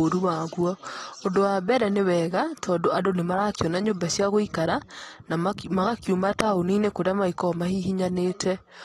ũru waguo. Ũndũ wa mbere nĩ wega, tondũ andũ nĩ marakĩona nyũmba cia gũikara na magakiuma taũni-inĩ kũrĩa makoragwo mahihinyanĩte.